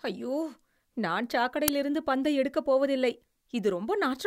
அய்யோ, நான் சாக்கடையிலிருந்து பந்தை எடுக்கப் போவதில்லை. இது ரொம்ப